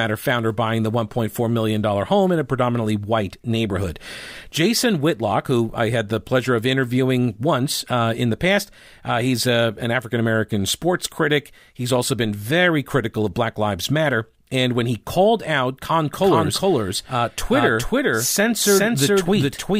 Matter founder buying the $1.4 million home in a predominantly white neighborhood. Jason Whitlock, who I had the pleasure of interviewing once uh, in the past, uh, he's a, uh, an African American sports critic. He's also been very critical of Black Lives Matter. And when he called out Khan Cullors, uh, Twitter censored the tweet,